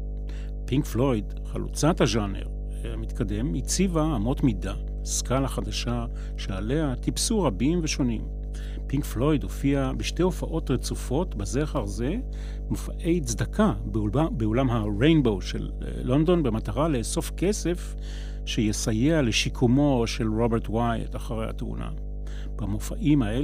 פינק פלויד, חלוצת הז'אנר אה, המתקדם, הציבה אמות מידה, סקאלה חדשה שעליה טיפסו רבים ושונים. פינק פלויד הופיע בשתי הופעות רצופות בזה אחר זה, מופעי צדקה באולם, באולם הריינבו של אה, לונדון, במטרה לאסוף כסף שיסייע לשיקומו של רוברט וייט אחרי התאונה. במופעים האלה